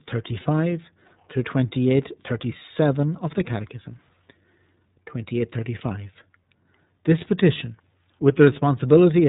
2835 through 2837 of the Catechism. 2835. This petition, with the responsibility